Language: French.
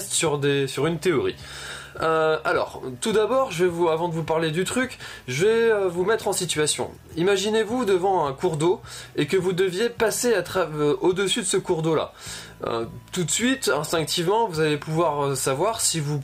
sur, des, sur une théorie. Euh, alors, tout d'abord, je vous, avant de vous parler du truc, je vais euh, vous mettre en situation. Imaginez-vous devant un cours d'eau et que vous deviez passer euh, au-dessus de ce cours d'eau-là. tout de suite, instinctivement, vous allez pouvoir savoir si vous,